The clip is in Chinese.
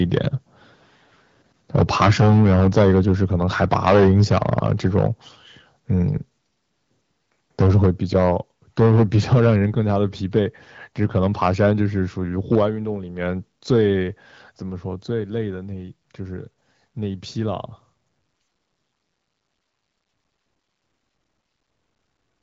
一点，然后爬升，然后再一个就是可能海拔的影响啊，这种，嗯，都是会比较，都是会比较让人更加的疲惫。只可能爬山就是属于户外运动里面最怎么说最累的那一就是那一批了啊。